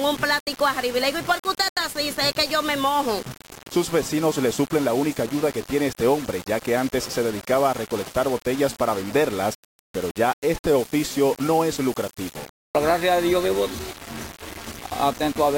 un plático arriba. Y le digo, ¿y por qué usted está así? Dice, es que yo me mojo. Sus vecinos le suplen la única ayuda que tiene este hombre, ya que antes se dedicaba a recolectar botellas para venderlas, pero ya este oficio no es lucrativo. Gracias a Dios vivo atento a